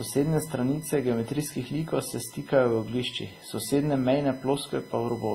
Sosednje stranice geometrijskih likov se stikajo v ogliščih, sosednje mejne ploskve pa v robovih.